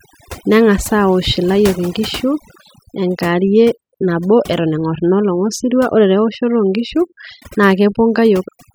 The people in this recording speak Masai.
neng'as aosh ilayiok inkishu enkewarie nabo eton eng'or ina olong' osirua. Ore taa eoshoto oo nkishu naa kepuo